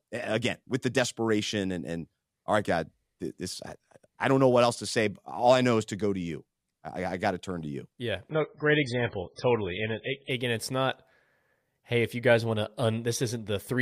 again, with the desperation and and all right, God, this I, I don't know what else to say. All I know is to go to you. I, I got to turn to you. Yeah. No, great example. Totally. And it, it, again, it's not, hey, if you guys want to un, this isn't the three